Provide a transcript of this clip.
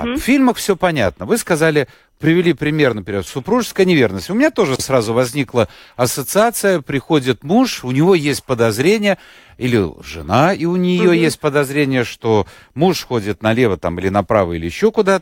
угу. в фильмах все понятно. Вы сказали, привели пример, например, супружеская неверность. У меня тоже сразу возникла ассоциация, приходит муж, у него есть подозрение, или жена, и у нее угу. есть подозрение, что муж ходит налево там или направо, или еще куда-то,